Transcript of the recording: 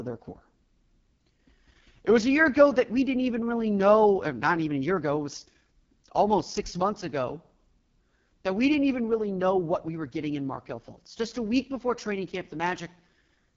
of their core. It was a year ago that we didn't even really know, uh, not even a year ago, it was almost six months ago that we didn't even really know what we were getting in Markelle Fultz. Just a week before training camp, the Magic